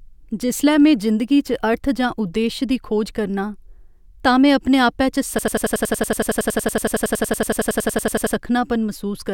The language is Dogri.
जिसलै में जिंदगी च अर्थ जां उद्देश दी खोज करनां तां में अपने आपै च सक्खनापन मसूस